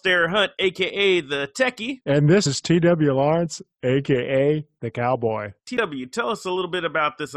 Hunt, aka the Techie, and this is T.W. Lawrence, aka the Cowboy. T.W., tell us a little bit about this